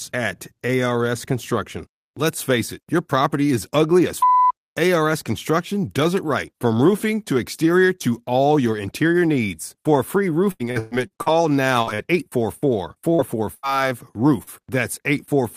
at ARS Construction. Let's face it, your property is ugly as f- ARS Construction does it right. From roofing to exterior to all your interior needs. For a free roofing estimate, call now at 844 445 ROOF. That's 844